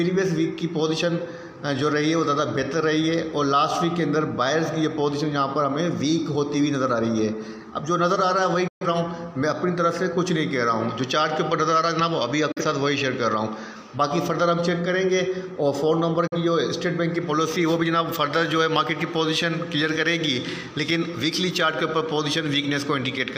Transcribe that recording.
previous week की position हाँ, जो रही है वो ज़्यादा बेहतर रही है और लास्ट वीक के अंदर बायर्स की ये पोजीशन यहाँ पर हमें वीक होती हुई नज़र आ रही है अब जो नज़र आ रहा है वही रहा हूँ मैं अपनी तरफ से कुछ नहीं कह रहा हूँ जो चार्ट के ऊपर नज़र आ रहा है ना वो अभी साथ वही शेयर कर रहा हूँ बाकी फर्दर हम चेक करेंगे और फ़ोन नंबर की जो स्टेट बैंक की पॉलिसी वो भी जनाब फर्दर जो है मार्केट की पोजीशन क्लियर करेगी लेकिन वीकली चार्ट के ऊपर पोजीशन वीकनेस को इंडिकेट